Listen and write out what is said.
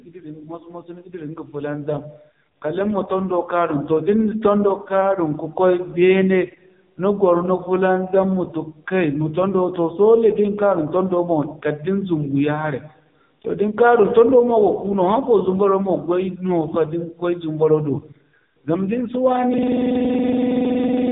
ga dira ni ga moso-moso ni ga dira ni ga fulanzam kala ni ma tondo kaarum. Da ni na tondo kaarum ka'koy beene ni gwaro ni fulanzam ma tun Kay toh so da ni kaarum tondo boŋ kaldai ni zumbu ya harai. Toh din kaarum, tondo mo ga kuu no hanfo zumbuyaŋ mo gway no fa din kway zumbuyaŋ do zama din si waani